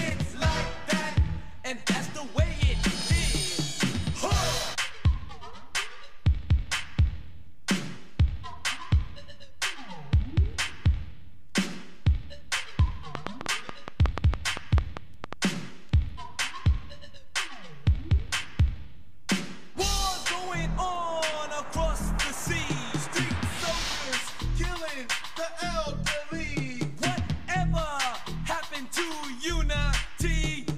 the elderly. Whatever happened to unity?